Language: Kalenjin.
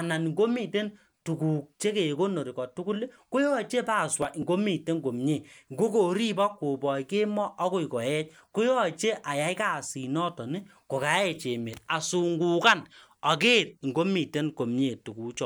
anan komiten tuguk che kekonori koyoche paswa ng'omiten komye ng'okoribok koboch kemoo akoi koech koyoche ayai kazinotok kokaech emet asungugan oger ngomiten kommye tuguchon